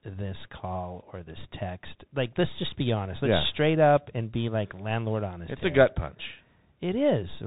this call or this text? Like, let's just be honest. Let's yeah. straight up and be like landlord honest. It's here. a gut punch. It is